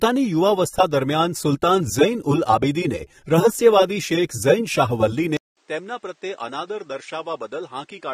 પોતાની યુવાવસ્થા દરમિયાન સુલતાન ઝૈન ઉલ આબિદિને રહસ્યવાદી શેખ ઝૈન શાહવલ્લીને તેમના પ્રત્યે અનાદર દર્શાવવા બદલ હાંકી